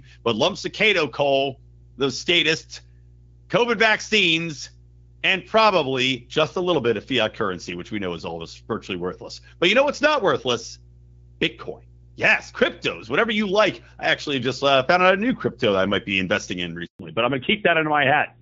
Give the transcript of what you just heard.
but lumps of Cato coal, those statists, COVID vaccines, and probably just a little bit of fiat currency, which we know is almost virtually worthless. But you know what's not worthless? Bitcoin. Yes, cryptos, whatever you like. I actually just uh, found out a new crypto that I might be investing in recently, but I'm going to keep that under my hat.